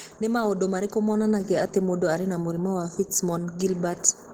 Nĩ maũndũ marĩkũ monanagia atĩ mũndũ arĩ na mũrimũ wa Fitzsimmons Guilbert?